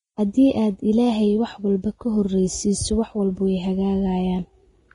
Haddii aad Illahay wax walba ka horraysiiso wax walba way hagaagayaan